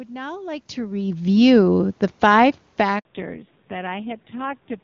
would now like to review the five factors that I had talked